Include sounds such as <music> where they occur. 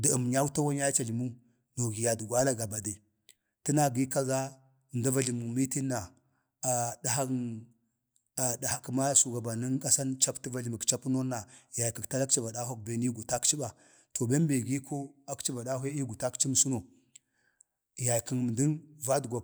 dən amnyaw tawan yaye dən əmnyau tawan yaye dan əmnyau tawan tawan yaye yadgwali, təna gə kaza əmda va jəlmən mitin na <hesitation> kəma dəhan <hesitation> kəmaa sungabannon kasan captu va jləmək capənon na yay kək tala akci va dahwak ben ii gutakci ba, to bem be akci va dahwe gutakcəmsəno yay kən əmdən vadgwag